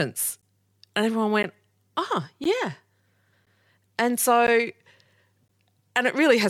sentence. And everyone went, "Ah, oh, yeah." And so and it really has